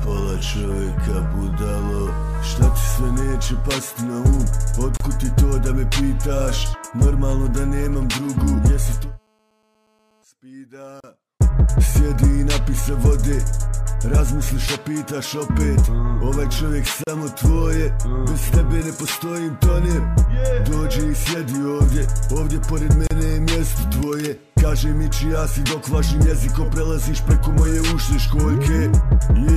pola čovjeka budalo Šta ti sve neće pasti na um Otkud ti to da me pitaš Normalno da nemam drugu Jesi to Spida Sjedi i napisa vode Razmisliš a pitaš opet Ovaj čovjek samo tvoje Bez tebe ne postojim tonjem Dođi i sjedi ovdje Ovdje pored mene je mjesto tvoje Kaže mi čija si dok važim jezikom prelaziš preko moje ušne školjke